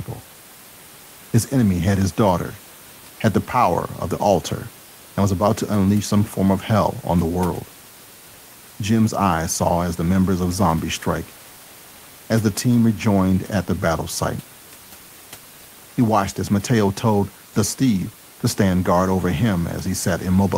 His enemy had his daughter, had the power of the altar, and was about to unleash some form of hell on the world. Jim's eyes saw as the members of Zombie Strike as the team rejoined at the battle site. He watched as Mateo told the Steve to stand guard over him as he sat